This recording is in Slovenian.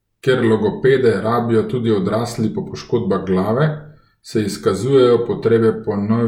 Ker logopede rabijo tudi odrasli po poškodbah glave, se izkazujejo potrebe po